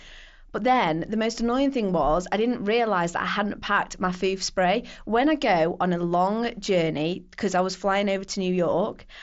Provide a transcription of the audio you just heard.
But then the most annoying thing was I didn't realise that I hadn't packed my foof spray. When I go on a long journey, because I was flying over to New York,